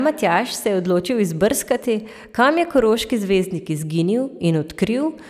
Matjaž se je odločil izbrskati, kam je koroški zvezdnik izginil in odkril,